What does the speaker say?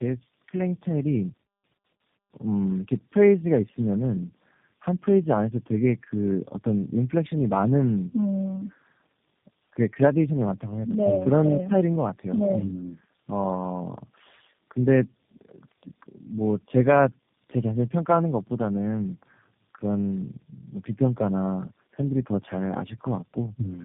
제 플레잉 스타일이 음, 이렇게 프레이즈가 있으면은 한 프레이즈 안에서 되게 그 어떤 인플렉션이 많은 음. 그 그라데이션이 많다고 해야 되나 네, 그런 네. 스타일인 것 같아요. 네. 음. 어 근데 뭐 제가 제 자신을 평가하는 것보다는 그런 뭐 비평가나 팬들이 더 잘 아실 것 같고 음.